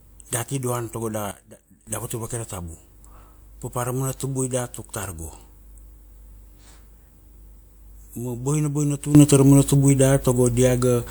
da tidoan tago da, da, da vatur vake ra tabu. Papa ra mana tubui dat tuk tar go. Ma boina boina tuna tara mana tubui dat tago diaga